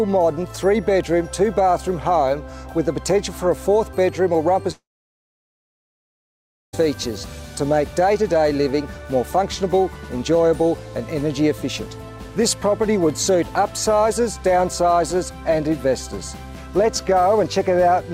modern three bedroom, two bathroom home with the potential for a fourth bedroom or rumpus features to make day to day living more functionable, enjoyable and energy efficient. This property would suit upsizers, downsizers and investors. Let's go and check it out